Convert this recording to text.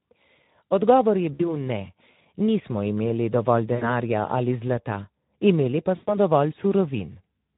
Odgovor je bil ne, nismo imeli dovolj denarja ali zlata, imeli pa dovolj surovin.